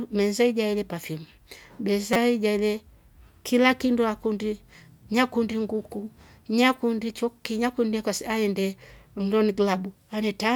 mezeija ele pafyumu beza ijale kila kindwa kundi nyakundi nguku. nyakundi choki. nyakundi akwse aende mndo ni kilabu aneta